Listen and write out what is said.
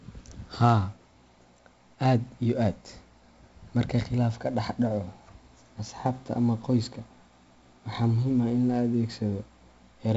Haa aad iyo aad marka khilaaf ka dhex dhaco asxaabta ama qoyska, waxaa muhiim ah in la adeegsado